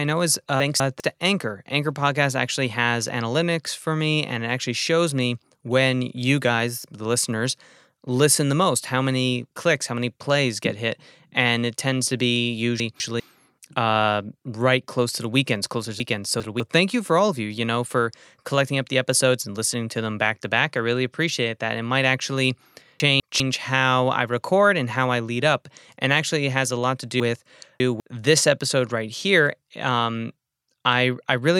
I know is uh, thanks to Anchor. Anchor Podcast actually has analytics for me and it actually shows me when you guys, the listeners, listen the most, how many clicks, how many plays get hit. And it tends to be usually uh, right close to the weekends, closer to the weekends. So thank you for all of you, you know, for collecting up the episodes and listening to them back to back. I really appreciate that. It might actually change how I record and how I lead up. And actually, it has a lot to do with this episode right here, um, I I really